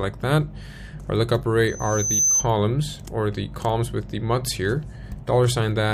select that our lookup array are the columns or the columns with the months here, dollar sign that,